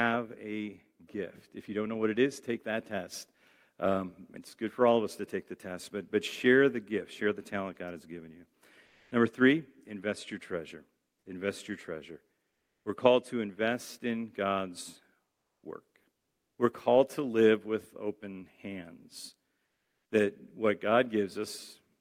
have a gift. If you don't know what it is, take that test. Um, it's good for all of us to take the test, but, but share the gift, share the talent God has given you. Number three, invest your treasure. Invest your treasure. We're called to invest in God's work. We're called to live with open hands that what God gives us,